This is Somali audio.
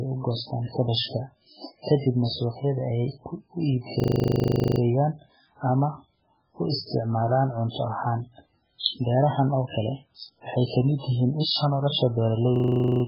u goostaan kaabashka, kadibna suuqyada ayay ku u iibgeeyaan ama u isticmaalaan cunto ahaan. Beerahan oo kale waxay ka mid yihiin isha nolosha beeraleyda,